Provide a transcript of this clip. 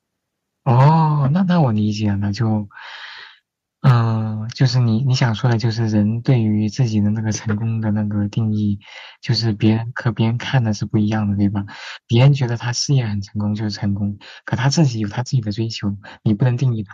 哦，那那我理解了，就，嗯、就是你你想说的，就是人对于自己的那个成功的那个定义，就是别人和别人看的是不一样的，对吧？别人觉得他事业很成功就是成功，可他自己有他自己的追求，你不能定义